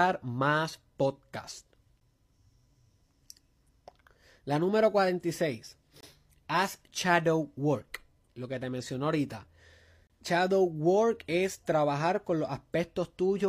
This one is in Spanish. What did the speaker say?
más podcasts. La número 46. Haz shadow work. Lo que te mencioné ahorita. Shadow work es trabajar con los aspectos tuyos